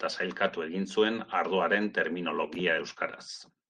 eta sailkatu egin zuen ardoaren terminologia euskaraz.